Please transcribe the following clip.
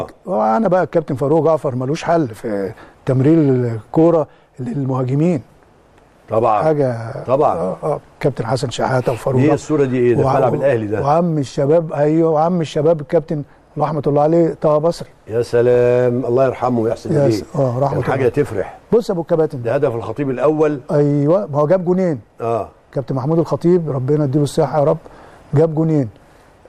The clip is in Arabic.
آه. انا بقى الكابتن فاروق جعفر ملوش حل في تمرير الكوره للمهاجمين طبعا حاجه طبعا اه, آه كابتن حسن شحاته وفاروق ايه الصوره دي ايه ده ملعب الاهلي ده وعم الشباب ايوه وعم الشباب الكابتن رحمه الله عليه طه بصري يا سلام الله يرحمه ويحسن اليه اه رحمه الله حاجه تفرح بص يا ابو الكباتن ده هدف الخطيب الاول ايوه ما هو جاب جونين اه كابتن محمود الخطيب ربنا يديله الصحه يا رب جاب جونين